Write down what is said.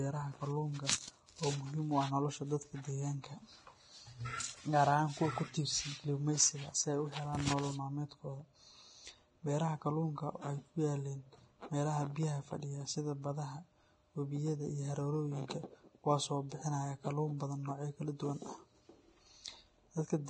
berraha kalluunka oo muhiim u ah nolosha dadka deegaanka, gaar ahaan kuwa ku tiirsan kalluumeysiga si ay u helaan nolol maalmeedkooda. Berraha kalluunka waxay ku yaalliin meelaha biyaha fadhiya sida badaha, webiyada iyo harooyinka kuwaasoo bixinaya kalluun badan noocyo kala duwan ah. Dadka